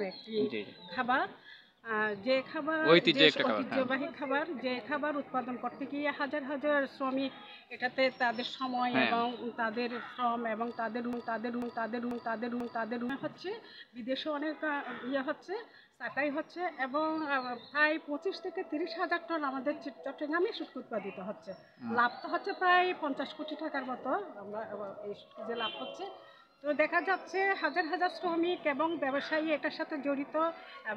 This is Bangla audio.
একটি খাবার যে খাবার হ্যাঁ। ঐতিহ্যবাহী খাবার যে খাবার উৎপাদন করতে গিয়ে হাজার হাজার শ্রমিক এটাতে তাদের সময় হ্যাঁ। এবং তাদের শ্রম এবং তাদের রুজি হচ্ছে বিদেশে অনেক ইয়ে হচ্ছে সাটাই হচ্ছে এবং প্রায় পঁচিশ থেকে তিরিশ হাজার টন আমাদের চট্টগ্রামে শুটকি উৎপাদিত হচ্ছে লাভ তো হচ্ছে প্রায় পঞ্চাশ কোটি টাকার মতো আমরা এই যে লাভ হচ্ছে তো দেখা যাচ্ছে হাজার হাজার শ্রমিক এবং ব্যবসায়ী এটার সাথে জড়িত